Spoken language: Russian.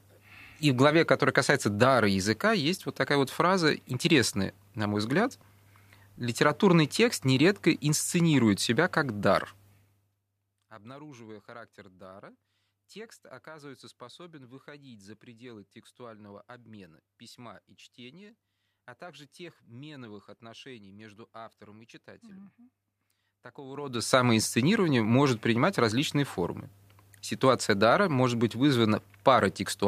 И в главе, которая касается дара языка, есть вот такая вот фраза, интересная, на мой взгляд – литературный текст нередко инсценирует себя как дар. Обнаруживая характер дара, текст оказывается способен выходить за пределы текстуального обмена письма и чтения, а также тех меновых отношений между автором и читателем. Угу. Такого рода самоинсценирование может принимать различные формы. Ситуация дара может быть вызвана паратекстуально,